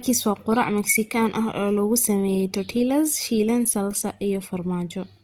waa quraac Mexican ah oo lagu sameeyay tortillas shiilan, salsa iyo farmaajo.